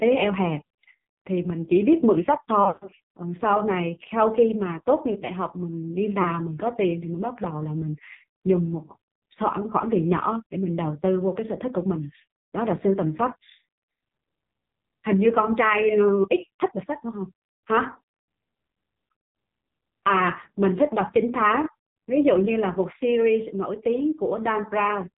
tế eo hẹp thì mình chỉ biết mượn sách thôi Ờ, sau này sau khi mà tốt nghiệp đại học mình đi làm mình có tiền thì mình bắt đầu là mình dùng một khoản khoản tiền nhỏ để mình đầu tư vô cái sở thích của mình đó là sưu tầm sách hình như con trai ờ, ít thích đọc sách đúng không hả à mình thích đọc trinh thám ví dụ như là một series nổi tiếng của Dan Brown